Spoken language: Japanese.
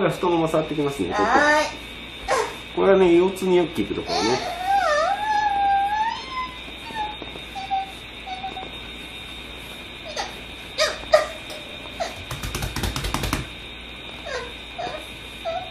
から太もも触ってきますねこここれはね腰痛によく効くところね